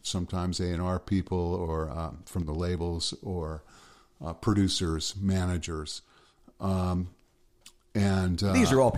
sometimes A and R people or uh, from the labels or uh, producers, managers, um, and these are all